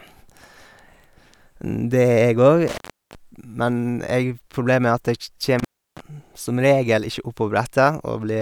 Det er jeg òg, men jeg problemet er at jeg ikke kjem som regel ikke opp på brettet og blir